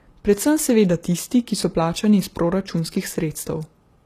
Predvsem seveda tisti, ki so plačani iz proračunskih sredstev.